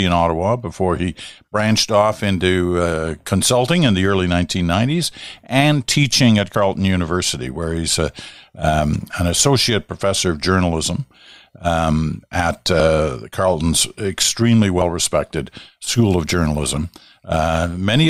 in Ottawa before he branched off into uh, consulting in the early 1990s and teaching at Carleton University, where he's a, um, an associate professor of journalism um, at uh, Carleton's extremely well respected School of Journalism. Uh, many